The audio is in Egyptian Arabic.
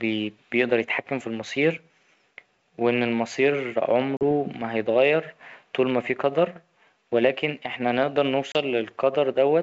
بيـ ـ بيقدر يتحكم في المصير وإن المصير عمره ما هيتغير طول ما في قدر ولكن إحنا نقدر نوصل للقدر دوت